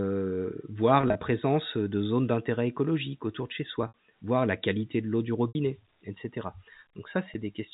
euh, voir la présence de zones d'intérêt écologique autour de chez soi, voir la qualité de l'eau du robinet, etc. Donc ça, c'est des questions